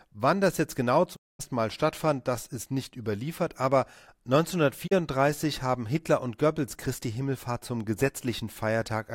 Wann das jetzt genau zum ersten Mal stattfand, das ist nicht überliefert, aber 1934 haben Hitler und Goebbels Christi Himmelfahrt zum gesetzlichen Feiertag